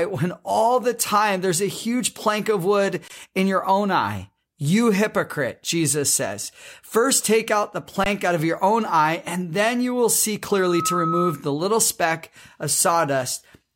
when all the time there's a huge plank of wood in your own eye? You hypocrite, Jesus says. First take out the plank out of your own eye and then you will see clearly to remove the little speck of sawdust